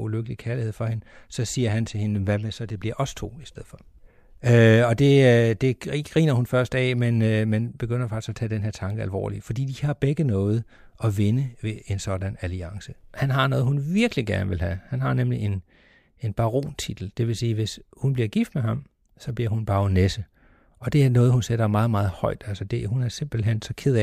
ulykkelig kærlighed for hende, så siger han til hende, hvad med så det bliver os to i stedet for. Øh, og det, øh, det griner hun først af, men, øh, men begynder faktisk at tage den her tanke alvorligt, fordi de har begge noget at vinde ved en sådan alliance. Han har noget, hun virkelig gerne vil have. Han har nemlig en, en barontitel. Det vil sige, hvis hun bliver gift med ham, så bliver hun baronesse. Og det er noget, hun sætter meget, meget højt. Altså det, hun er simpelthen så ked